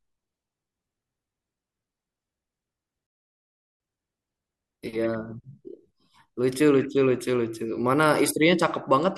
Iya, lucu lucu lucu lucu. Mana istrinya cakep banget